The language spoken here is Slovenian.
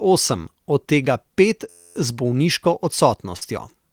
osem, od tega pet z bolniško odsotnostjo.